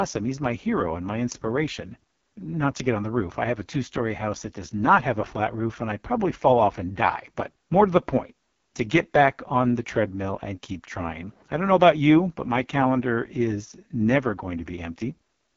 bless him, he's my hero and my inspiration not to get on the roof. I have a two story house that does not have a flat roof, and I'd probably fall off and die. But more to the point, to get back on the treadmill and keep trying. I don't know about you, but my calendar is never going to be empty.